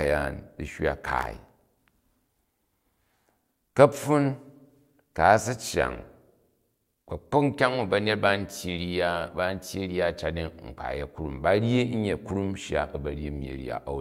ka̱yam zi hywa kaai ka̱pfur ku̱ a si cyang, a̱kpak nkyang u ba̱nyet ba n tyyi rya a̱ cat ni nkpa yet krum. Ba vyi nye krum shga u̱ ba̱ ryi nayyi rya a̱n